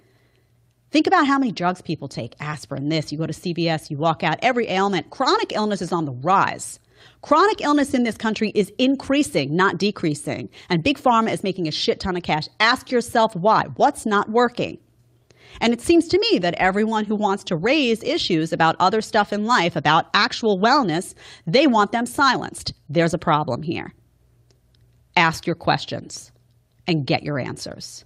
Think about how many drugs people take aspirin, this, you go to CVS, you walk out, every ailment. Chronic illness is on the rise. Chronic illness in this country is increasing, not decreasing. And Big Pharma is making a shit ton of cash. Ask yourself why. What's not working? And it seems to me that everyone who wants to raise issues about other stuff in life, about actual wellness, they want them silenced. There's a problem here. Ask your questions and get your answers.